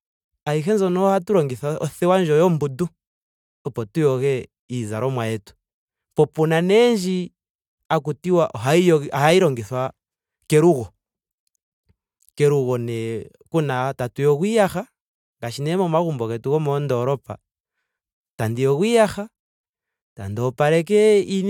ayihe mbyono ohatu longitha othewa ndjo yombundu, opo tu yoge iizaloma yetu. Po pena nee ndji haku tiwa ohayi yogitha ohayi longithwa kelugo. Kelugo nee kuna tatu yogo iiyaha. ngaashi nee momagumbo getu gomoondolopa. tandi yogo iiyaha. tandi opaleke iinima